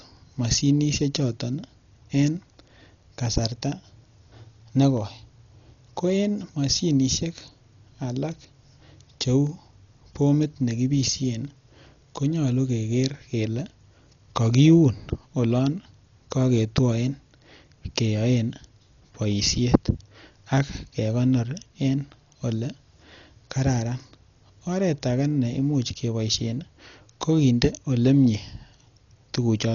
moshinishek choton nii en kasarta negoi, ko en moshinishek alak cheu bomit nekipishen konyolu kekere kele kokiun olon koketwoen keyoen boishet ak kekonor en ole kararan. oret age neimuch keboishen nii ko kinde olemie tukuk choton.